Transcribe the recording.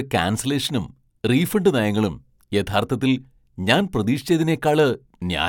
ക്യാൻസലേഷനും refund നയങ്ങളും യഥാർത്ഥത്തിൽ ഞാൻ പ്രതീക്ഷിച്ചതിനേക്കാള്